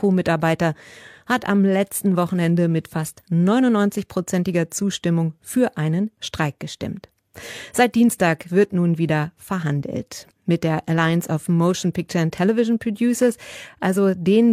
Filmcrew-Mitarbeiter, hat am letzten Wochenende mit fast 99-prozentiger Zustimmung für einen Streik gestimmt. Seit Dienstag wird nun wieder verhandelt mit der Alliance of Motion Picture and Television Producers, also denen,